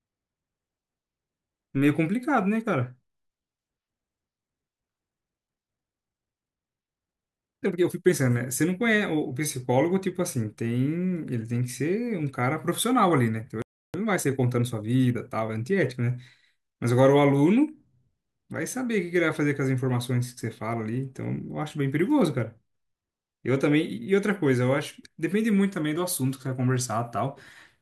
Meio complicado, né, cara? Então, porque eu fico pensando, né? Você não conhece o o psicólogo, tipo assim, tem, ele tem que ser um cara profissional ali, né? Então ele não vai ser contando sua vida, tal, é antiético, né? Mas agora o aluno. Vai saber o que que ele vai fazer com as informações que você fala ali. Então, eu acho bem perigoso, cara. Eu também. E outra coisa, eu acho. Depende muito também do assunto que você vai conversar e tal.